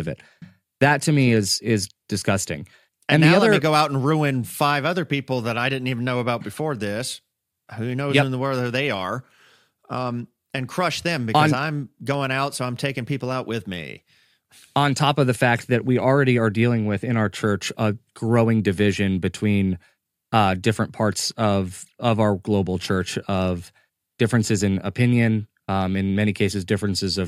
of it that to me is is disgusting and, and now the other, let me go out and ruin five other people that i didn't even know about before this who knows yep. in the world who they are um, and crush them because on, i'm going out so i'm taking people out with me on top of the fact that we already are dealing with in our church a growing division between uh, different parts of of our global church of differences in opinion um, in many cases differences of